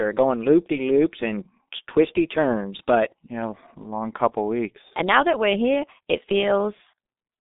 going loop de loops and twisty turns, but. Yeah, long couple weeks. And now that we're here, it feels